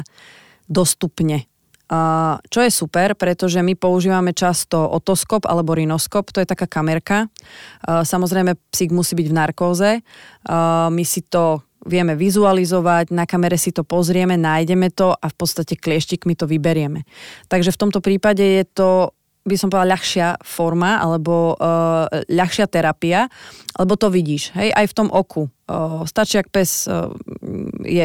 dostupne. E, čo je super, pretože my používame často otoskop alebo rinoskop, to je taká kamerka. Samozrejme, psík musí byť v narkóze. My si to vieme vizualizovať, na kamere si to pozrieme, nájdeme to a v podstate klieštikmi to vyberieme. Takže v tomto prípade je to by som povedala, ľahšia forma alebo uh, ľahšia terapia, lebo to vidíš, hej, aj v tom oku. Uh, stačí, ak pes uh, je